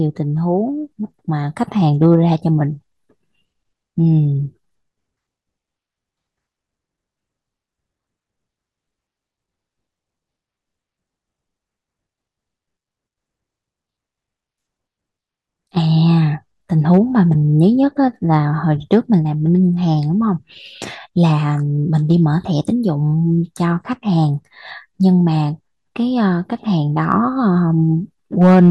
tình huống mà khách hàng đưa ra cho mình ừ. à tình huống mà mình nhớ nhất á, là hồi trước mình làm bên ngân hàng đúng không là mình đi mở thẻ tín dụng cho khách hàng nhưng mà cái ờ, khách hàng đó ờ, quên